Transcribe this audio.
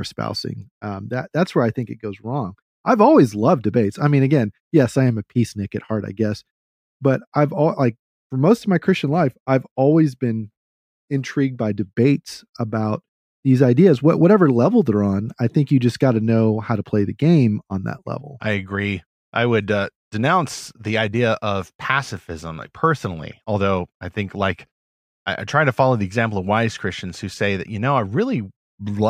espousing, um, that that's where I think it goes wrong. I've always loved debates. I mean, again, yes, I am a peace nick at heart, I guess, but I've all like for most of my Christian life, I've always been intrigued by debates about these ideas. whatever level they're on, I think you just got to know how to play the game on that level. I agree. I would uh, denounce the idea of pacifism, like personally. Although I think, like, I, I try to follow the example of wise Christians who say that, you know, I really like